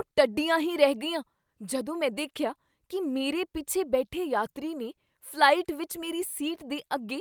ਟੱਡੀਆਂ ਹੀ ਰਹਿ ਗਈਆਂ ਜਦੋਂ ਮੈਂ ਦੇਖਿਆ ਕੀ ਮੇਰੇ ਪਿੱਛੇ ਬੈਠੇ ਯਾਤਰੀ ਨੇ ਫ਼ਲਾਈਟ ਵਿੱਚ ਮੇਰੀ ਸੀਟ ਦੇ ਅੱਗੇ